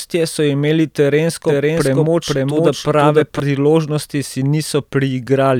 Gostje so imeli terensko premoč, toda prave priložnosti si niso priigrali.